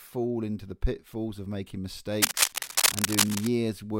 fall into the pitfalls of making mistakes and doing years